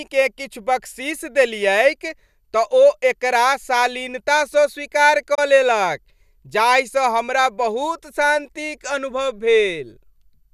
किछु बख्शीश देलियैक त ओ एकरा शालीनतासँ स्वीकार कऽ लेलक जाहि सँ हमरा बहुत शान्तिक अनुभव भेल।